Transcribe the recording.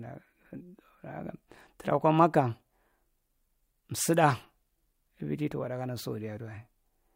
tra kwa makkan msuda evi ti tukwa talakana saudiyan asaduwae